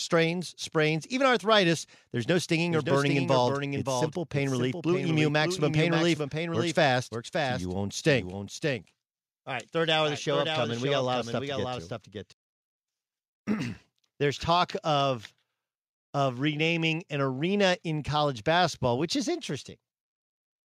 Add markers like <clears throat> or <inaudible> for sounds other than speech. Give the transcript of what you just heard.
strains, sprains, even arthritis. There's no stinging or burning involved. It's simple pain relief. Blue Emu Maximum Pain Relief works fast so you won't stink. All right, third hour of the show upcoming. We got a lot of stuff to get to. <clears throat> There's talk of of renaming an arena in college basketball, which is interesting.